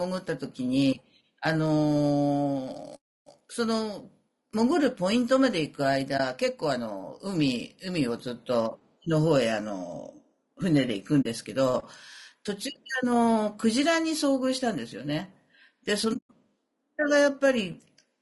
潜った時に、あのその、潜るポイントまで行く間、結構あの、海、海をずっとの方へあの、船で行くんですけど、途中であの、クジラに遭遇したんですよね。で、そのクれがやっぱり